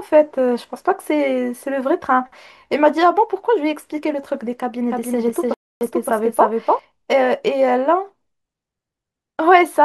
en fait. Euh, Je pense pas que c'est c'est le vrai train. Et Elle m'a dit, ah bon, pourquoi je lui ai expliqué le truc des cabines et des sièges et tout parce qu'elle savait pas. Euh, et euh, là, Ouais, ça